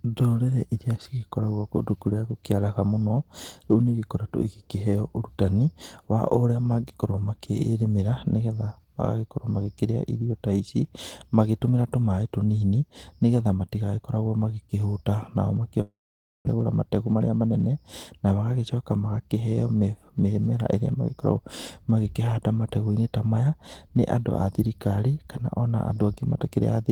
Ndũrĩrĩ iria cigĩkoragwo kũndũ kũrĩa gũkĩaraga mũno rĩu nĩigĩkoretwo igĩkĩheo ũrutani wa ũría mangĩkorwo makĩrĩmĩra nĩgetha magagĩkorwo makĩrĩa irio ta ici magĩtũmĩra tũmaĩ tũnini nĩgetha matigagĩkoragwo magĩkĩhũta na magakĩonagio magĩtegũra mategũ marĩa manene na magagĩcoka magakĩheo mĩmera ĩrĩa magĩkoragwo magĩkĩhanda mategũ-inĩ ta maya nĩ andũ a thirikari kana ona andũ angĩ matarĩ a